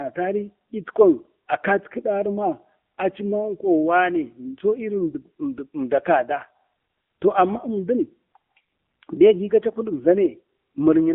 ambanari itkwa atatatkiɗari ma aciman ko wane aci əmdin tinan kada, amma əmdin gi kaci a kunuk zane aci nek